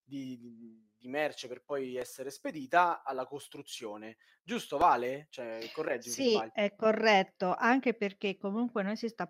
di, di merce per poi essere spedita alla costruzione. Giusto, Vale? Cioè, correggimi. Sì, è corretto, anche perché comunque noi si sta